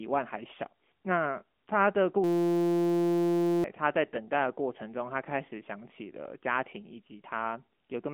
万还小。那他的故他在等待的过程中，他开始想起了家庭，以及他有个